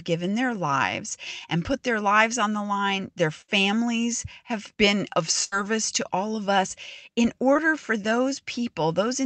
given their lives and put their lives on the line. Their families have been of service to all of us in order for those people, those